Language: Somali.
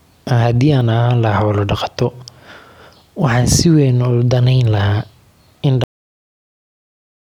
Hadii an ahan laha xoola dhaqato waxan si weyn udaneyn laha in